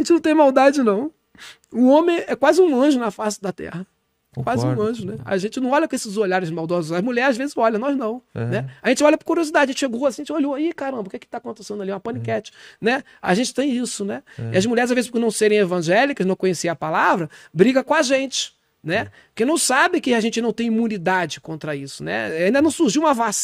gente não tem maldade, não. O homem é quase um anjo na face da terra. Concordo. Quase um anjo, né? A gente não olha com esses olhares maldosos. As mulheres às vezes olham, nós não, né? A gente olha por curiosidade. A gente chegou assim, a gente olhou, ih, caramba, o que é que tá acontecendo ali? Uma paniquete, né? A gente tem isso, né? E as mulheres, às vezes, por não serem evangélicas, não conhecer a palavra, briga com a gente, né? Porque não sabe que a gente não tem imunidade contra isso, né? Ainda não surgiu uma